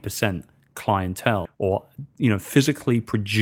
20% clientele or you know physically